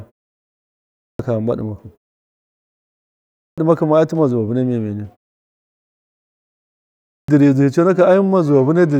sinaka hamba dimau dimaki ai ndizuwa vuuna mdmdni ndiridzihi coonaki mun zuwa vuuna ndiri